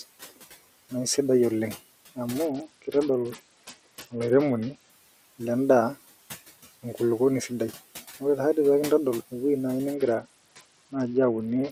naa isidai oleng amu kitodol olairemoni ledaa enkulupuoni sidai ore taadi pee kitodol ewueji naaji nigira naaji aunie